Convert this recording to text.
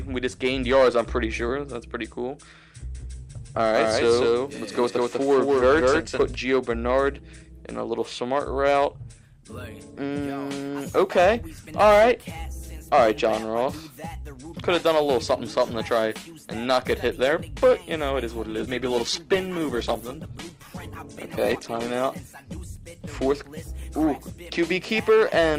we just gained yards. I'm pretty sure that's pretty cool. All right, so yeah. let's go with the four verts and put Gio Bernard in a little smart route. Mm, okay. All right. All right, John Ross. Could have done a little something, something to try and not get hit there, but you know it is what it is. Maybe a little spin move or something. Okay, timeout. Fourth Ooh, QB keeper, and